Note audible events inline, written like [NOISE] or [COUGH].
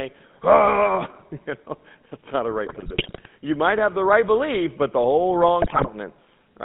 ah, [LAUGHS] you know, that's not a right position. You might have the right belief, but the whole wrong countenance,